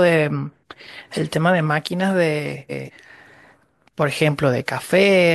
de, mm, el tema de máquinas de, por ejemplo, de café,